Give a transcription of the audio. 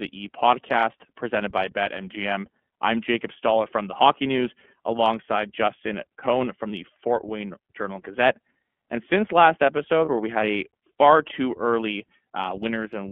the E podcast presented by BetMGM. I'm Jacob Stoller from the Hockey News alongside Justin Cohn from the Fort Wayne Journal Gazette. And since last episode, where we had a far too early uh, winners and